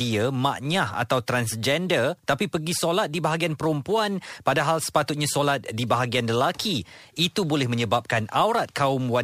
dia mak Nyah atau transgender tapi pergi solat di bahagian perempuan padahal sepatutnya solat di bahagian lelaki. Itu boleh menyebabkan aurat kaum